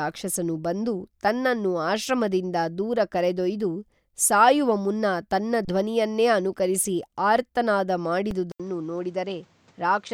ರಾಕ್ಷಸನು ಬಂದು ತನ್ನನ್ನು ಆಶ್ರಮದಿಂದ ದೂರ ಕರೆದೊಯ್ದು ಸಾಯುವಮುನ್ನ ತನ್ನ ಧ್ವನಿಯನ್ನೇ ಅನುಕರಿಸಿ ಆರ್ತನಾದ ಮಾಡಿದುದನ್ನು ನೋಡಿದರೆ